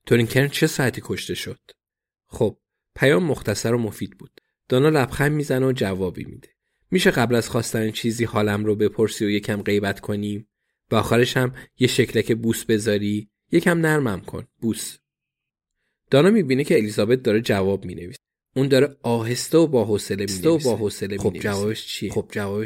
تورینکرن چه ساعتی کشته شد خب پیام مختصر و مفید بود دانا لبخند میزنه و جوابی میده میشه قبل از خواستن چیزی حالم رو بپرسی و یکم غیبت کنیم و آخرش هم یه شکلک بوس بذاری یکم نرمم کن بوس دانا میبینه که الیزابت داره جواب مینویسه اون داره آهسته و با حوصله مینویسه خب جوابش چیه